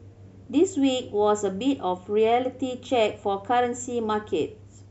this week was a bit of a reality check for currency markets